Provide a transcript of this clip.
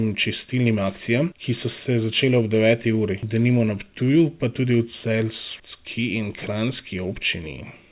čistilnim akcijam, ki so se začele ob deveti uri, denimo na Ptuju, pa tudi v celjski in kranjski občini.